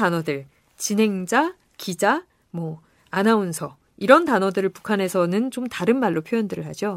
단어들 진행자, 기자, 뭐 아나운서 이런 단어들을 북한에서는 좀 다른 말로 표현들을 하죠.